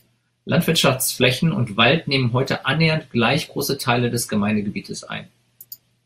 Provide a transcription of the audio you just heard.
Landwirtschaftsflächen und Wald nehmen heute annähernd gleich große Teile des Gemeindegebietes ein.